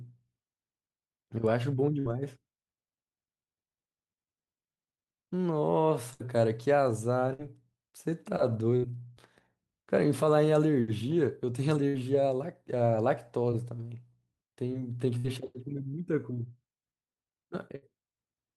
Eu acho bom demais. Nossa, cara, que azar, hein? Você tá doido. Cara, em falar em alergia, eu tenho alergia à, lac- à lactose também. Tem, tem que deixar de comer muita coisa.